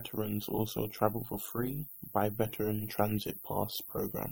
veterans also travel for free by Veteran Transit Pass Program.